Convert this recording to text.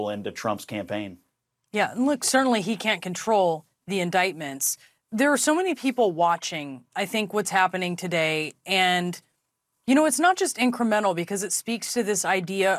into Trump's campaign? Yeah, and look, certainly he can't control the indictments. There are so many people watching, I think, what's happening today. And, you know, it's not just incremental because it speaks to this idea